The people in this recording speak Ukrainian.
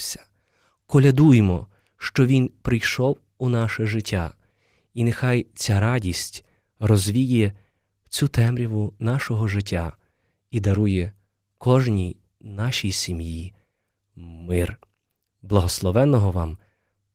колядуймо, що Він прийшов у наше життя, і нехай ця радість розвіє цю темряву нашого життя і дарує кожній нашій сім'ї мир благословенного вам